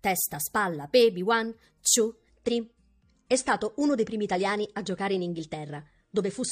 testa, spalla, baby one, two, three. È stato uno dei primi italiani a giocare in Inghilterra, dove fu